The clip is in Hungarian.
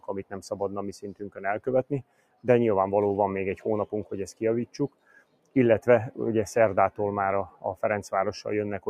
amit nem szabadna mi szintünkön elkövetni, de nyilvánvaló van még egy hónapunk, hogy ezt kiavítsuk illetve ugye szerdától már a Ferencvárossal jönnek